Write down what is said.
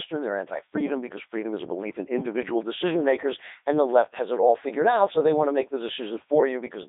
Western, they're anti freedom because freedom is a belief in individual decision makers, and the left has it all figured out, so they want to make the decisions for you because